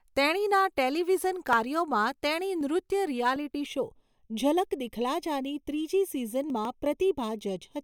તેણીના ટેલિવિઝન કાર્યોમાં, તેણી નૃત્ય રિયાલિટી શો 'ઝલક દિખલા જા'ની ત્રીજી સિઝનમાં પ્રતિભા જજ